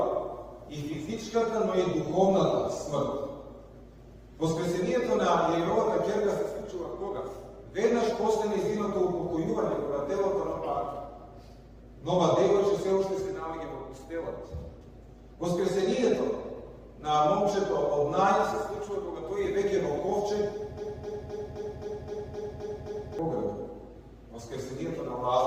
и физичката, но и духовната смрт. Воскресението на Јаировата керга се случува кога? Веднаш после неизвиното упокојување, кога телото на пара. Нова девојче се уште се наоѓа во пустелот. Воскресението на момчето Наја се случува кога тој е веќе во ковче погребен. Воскресенијето на Лазар